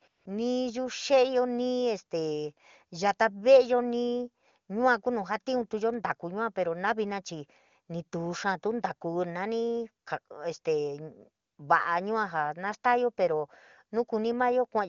nii este yuu jeéyo nii yata ve´eyo nii yua kuu nuu jatiuntuyo ndaku naa vina chii, nii tuu xaatu ndaku nani este va´a yua jaa na staayo pero nuu mayo kuayo